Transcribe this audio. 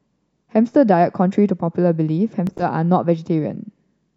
hamster diet Contrary to popular belief hamster are not vegetarian